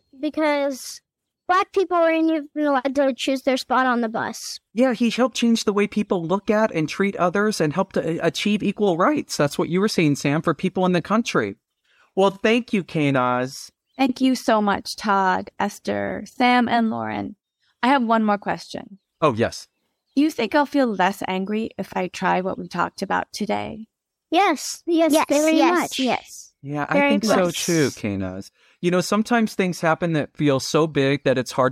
because black people aren't even allowed to choose their spot on the bus. Yeah, he helped change the way people look at and treat others and helped uh, achieve equal rights. That's what you were saying, Sam, for people in the country. Well, thank you, Kane Thank you so much, Todd, Esther, Sam, and Lauren. I have one more question. Oh, yes. Do you think I'll feel less angry if I try what we talked about today? Yes, yes, yes very yes, much. Yes. Yeah, very I think much. so too, Kanaz. You know, sometimes things happen that feel so big that it's hard